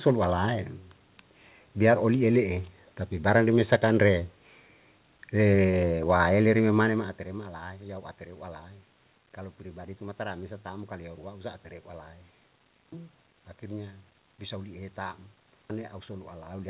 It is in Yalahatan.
solu alae, biar oli'e le'e tapi barangde me sakanre re wa'aele rime mane ma a tere malae hiyau a tereu alae, kalu pribadi tu mata rami sa tamu kalu riyau sa'a tereu alae akhirnya bisau li e tam an ye au solu alau li